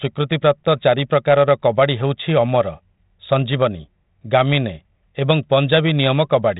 ସ୍ୱୀକୃତିପ୍ରାପ୍ତ ଚାରି ପ୍ରକାରର କବାଡ଼ି ହେଉଛି ଅମର, ସଞ୍ଜୀବନୀ, ଗାମିନେ ଏବଂ ପଞ୍ଜାବୀ ନିୟମ କବାଡ଼ି